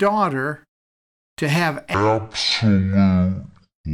daughter to have absolute